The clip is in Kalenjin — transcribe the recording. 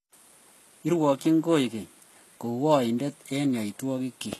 Irwokyin koikeny kou oindet en yaitwogik.